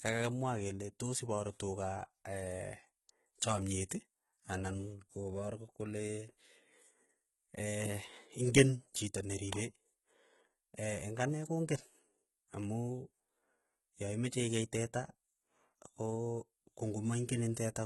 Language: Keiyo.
kakakimwa kelee tos iporu tuga, chayeti. Anan kopor kole ingen chito niripe, ing anee kongen amuu, yoimeche ikei teta koo ko ngomaingenin teta